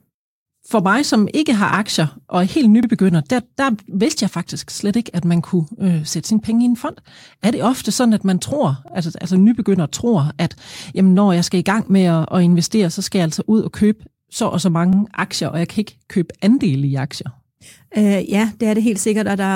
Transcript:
for mig, som ikke har aktier og er helt nybegynder, der, der vidste jeg faktisk slet ikke, at man kunne øh, sætte sine penge i en fond. Er det ofte sådan, at man tror, altså, altså nybegynder tror, at jamen, når jeg skal i gang med at, at investere, så skal jeg altså ud og købe så og så mange aktier, og jeg kan ikke købe andele i aktier? Øh, ja, det er det helt sikkert, og der er